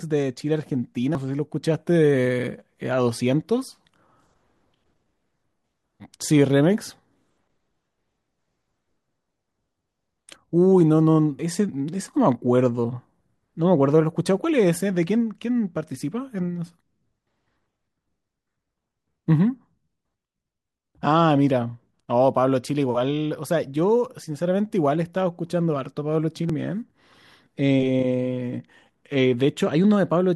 de Chile Argentina, no sé si lo escuchaste de, eh, a 200 sí, remix. Uy, no, no, ese, ese no me acuerdo. No me acuerdo, lo he escuchado. ¿Cuál es ese? ¿De quién, quién participa en eso? Ah, mira. Oh, Pablo Chile igual. O sea, yo sinceramente igual he estado escuchando harto Pablo Chile también. Eh, eh, de hecho, hay uno de Pablo